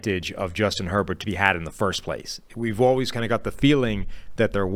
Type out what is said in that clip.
of Justin Herbert to be had in the first place. We've always kind of got the feeling that there